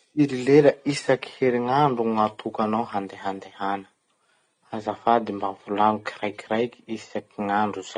Firy lera isaky herignandro gn'atokanao handehandehana? Azafady mba volagno kiraikiraiky isaky gn'andro